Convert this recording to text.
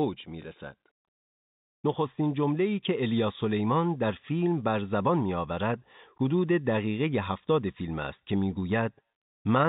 اوج می رسد. نخستین جمله ای که الیاس سلیمان در فیلم بر زبان می آورد حدود دقیقه هفتاد فیلم است که می گوید من